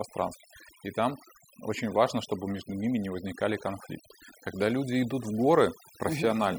пространстве. И там очень важно, чтобы между ними не возникали конфликты. Когда люди идут в горы профессионально,